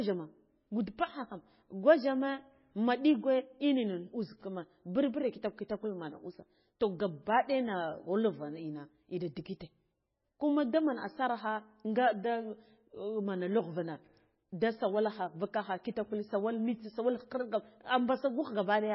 gwashjema gudubbahakam gwashjema maɗigwe inen uzuk kuma burbure kitak kitakul mana use toh gabba ɗiyana lugra ina ina digite kuma daman asuraka nga da man lugre na da siwal kha vikakha kitakul sawal mitse sawal khikiɗ kam a mbaska gugh gaba daya